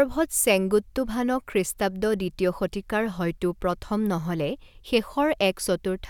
চেঙ্গুট্টুভানক খ্ৰীষ্টাব্দ দ্বিতীয় শতিকাৰ হয়তো প্ৰথম নহ'লে শেষৰ এক চতুৰ্থাংশ